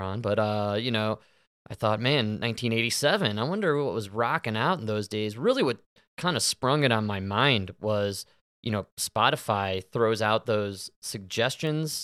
on, but uh, you know, I thought, man, 1987. I wonder what was rocking out in those days. Really, what kind of sprung it on my mind was, you know, Spotify throws out those suggestions.